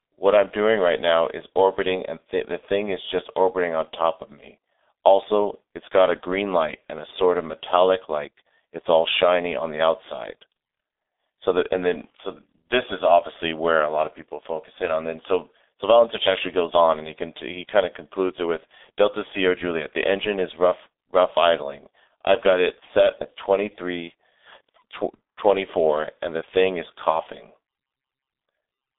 What I'm doing right now is orbiting and th- the thing is just orbiting on top of me. Also, it's got a green light and a sort of metallic like it's all shiny on the outside. So that and then so this is obviously where a lot of people focus in on then so so Valentich actually goes on and he can he kind of concludes it with Delta Sierra Juliet. The engine is rough rough idling. I've got it set at 23 tw- 24 and the thing is coughing.